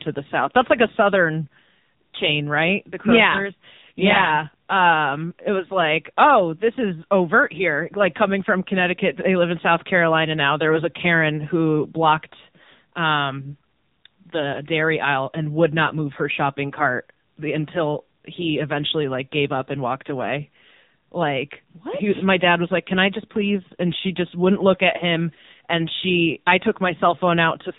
to the south. That's like a southern chain, right? The Kroger's. Yeah. yeah. Um, it was like, oh, this is overt here. Like coming from Connecticut, they live in South Carolina now. There was a Karen who blocked um the dairy aisle and would not move her shopping cart the, until he eventually like gave up and walked away. Like what? He, my dad was like, "Can I just please?" And she just wouldn't look at him. And she, I took my cell phone out to